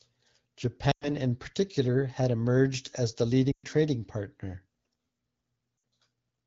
Japan in particular had emerged as the leading trading partner.